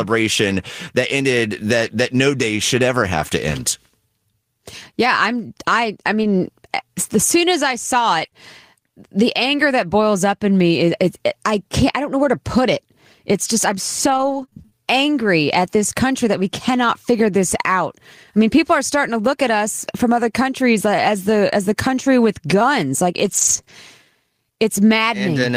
celebration that ended that that no day should ever have to end. Yeah, I'm. I. I mean, as soon as I saw it, the anger that boils up in me is. It, it, I can't. I don't know where to put it. It's just I'm so angry at this country that we cannot figure this out. I mean, people are starting to look at us from other countries uh, as the as the country with guns. Like it's it's maddening. And then